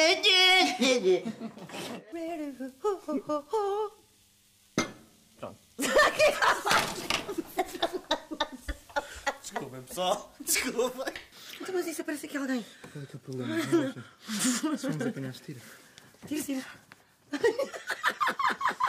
Pronto. Desculpem, pessoal. Desculpem. Então, mas isso aparece aqui alguém. Qual é que é o problema? Se vamos apanhar, tira. Tira, tira.